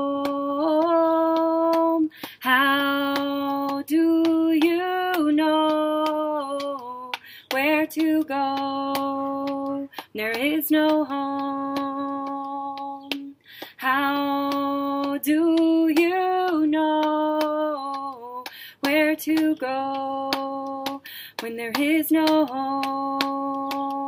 home? How do you know where to go there is no home? How do you know where to go when there is no home?